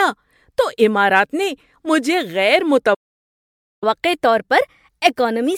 تو امارات نے مجھے غیر متوقع طور پر اکانومی